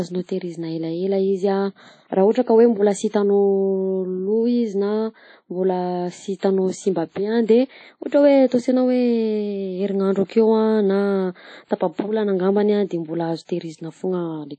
azonao tehirizina elaela izy a raha ohatra ka hoe mbola sitanao lo izy na mbola sitanao simba be de ohatra hoe ataosinao hoe herinandro akeo a na tapabolana gambany de mbola azo tehirizina foagna